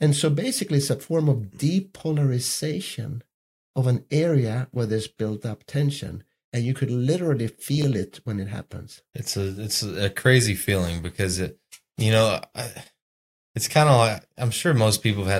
And so basically, it's a form of depolarization of an area where there's built up tension and you could literally feel it when it happens. It's a it's a crazy feeling because it, you know, it's kind of like I'm sure most people have had